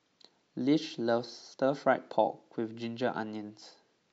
Lish loves Stir Fry Pork with Ginger Onions